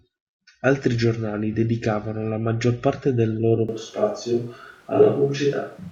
Altri giornali dedicavano la maggior parte del loro spazio alla pubblicità.